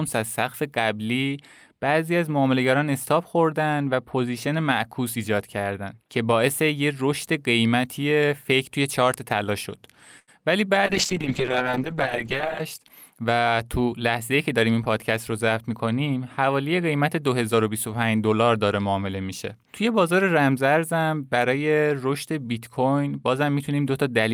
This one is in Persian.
از سقف قبلی بعضی از گران استاب خوردن و پوزیشن معکوس ایجاد کردند که باعث یه رشد قیمتی فیک توی چارت طلا شد ولی بعدش دیدیم که رونده برگشت و تو لحظه که داریم این پادکست رو ضبط میکنیم حوالی قیمت 2025 دلار داره معامله میشه توی بازار رمزارزم برای رشد بیت کوین بازم میتونیم دو تا دلیل